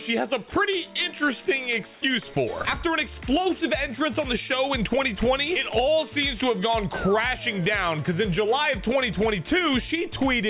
she has a pretty interesting excuse for. After an explosive entrance on the show in 2020, it all seems to have gone crashing down because in July of 2022, she tweeted,